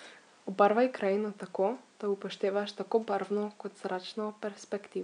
Obarvaj krajino tako, da upoštevaš tako barvno kot zračno perspektivo.